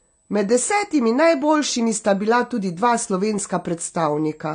Med desetimi najboljšimi sta bila tudi dva slovenska predstavnika.